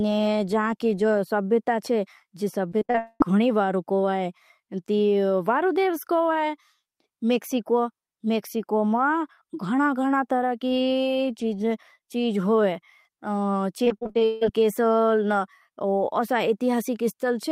जांकि। जो सब्विता छे जी सब्विता घणी वारु कोई वारु देव। कोई मेक्सिको मेक्सिको मां घणा घणा तरकी चीज होई। चेपुटेकल केशल असाई एतिहासी किस्चल